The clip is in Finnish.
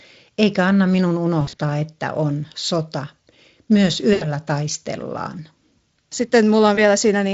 eikä anna minun unohtaa, että on sota. Myös yöllä taistellaan. Sitten mulla on vielä siinä niin